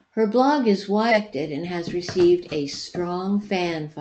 Her blog is widely respected and has received a strong fan